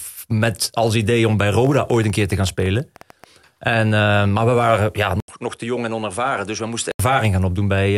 met als idee om bij Roda ooit een keer te gaan spelen. En, maar we waren ja, nog, nog te jong en onervaren. Dus we moesten ervaring gaan opdoen bij,